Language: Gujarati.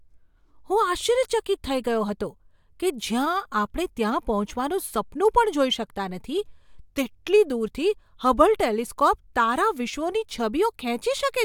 હું આશ્ચર્યચકિત થઈ ગયો હતો કે જ્યાં આપણે ત્યાં પહોંચવાનું સપનું પણ જોઈ શકતા નથી તેટલી દૂરથી હબલ ટેલિસ્કોપ તારાવિશ્વોની છબીઓ ખેંચી શકે